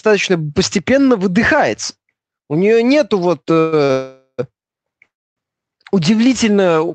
достаточно постепенно выдыхается. У нее нету вот э, удивительно,